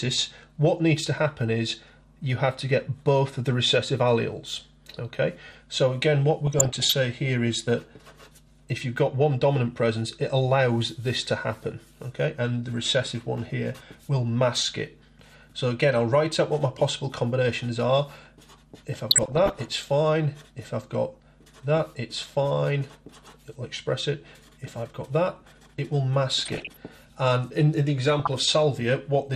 what needs to happen is you have to get both of the recessive alleles okay so again what we're going to say here is that if you've got one dominant presence it allows this to happen okay and the recessive one here will mask it so again I'll write out what my possible combinations are if I've got that it's fine if I've got that it's fine it'll express it if I've got that it will mask it and in, in the example of salvia what